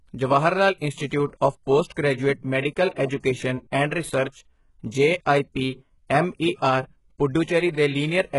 Jawaharlal institute of postgraduate medical education and research JIPMER, Puducherry ਦੇ linear